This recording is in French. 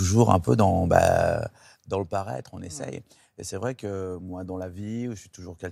toujours un peu dans, bah, le paraître, on essaye. Et c'est vrai que moi, dans la vie, je suis toujours